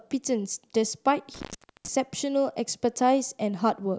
pittance despite exceptional expertise and hard work